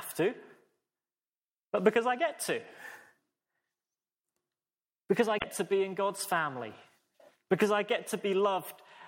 to, but because I get to. Because I get to be in God's family. Because I get to be loved